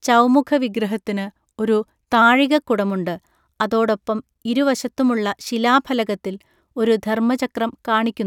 ചൗമുഖ വിഗ്രഹത്തിന് ഒരു താഴികക്കുടമുണ്ട് അതോടൊപ്പം ഇരുവശത്തുമുള്ള ശിലാഫലകത്തിൽ ഒരു ധർമ്മചക്രം കാണിക്കുന്നുണ്ട്.